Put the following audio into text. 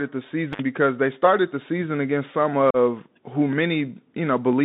the season because they started the season against some of who many you know believe